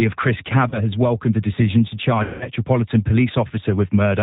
of Chris Kaba has welcomed the decision to charge Metropolitan Police officer with murder.